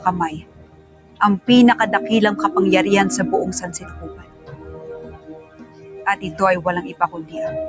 kamay ang pinakadakilang kapangyarihan sa buong sansinukuban. At ito ay walang iba kundi ang